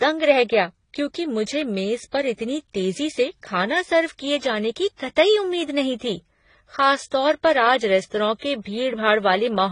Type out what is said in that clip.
दंग रह गया क्योंकि मुझे मेज पर इतनी तेजी से खाना सर्व किए जाने की कतई उम्मीद नहीं थी, खास तौर पर आज रात रेस्तरां के भीड़ भाड़ वाले